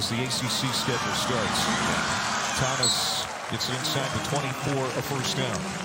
as the ACC schedule starts. Thomas Gets it inside the 24, a first down.